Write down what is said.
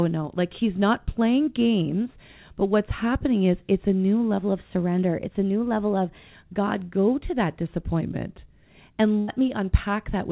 oh no. Like he's not playing games, but what's happening is it's a new level of surrender. It's a new level of God, go to that disappointment and let me unpack that